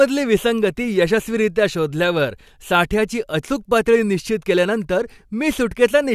विसंगती यशस्वीरित्या शोधल्यावर साठ्याची अचूक पातळी निश्चित केल्यानंतर मी सुटकेचा